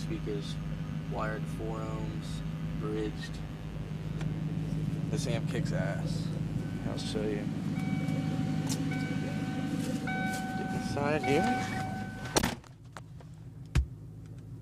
speakers wired 4 ohms, bridged. This amp kicks ass. I'll show you. Get inside here.